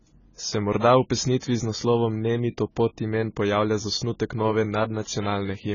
Se morda v pesnitvi z naslovom Nemi topot imen pojavlja zasnutek nove nadnacionalne